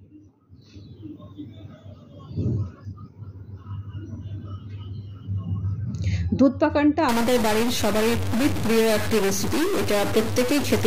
দুধ পাকানটা আমাদের বাড়ির সবারই খুবই প্রিয় একটি রেসিপি এটা প্রত্যেকেই খেতে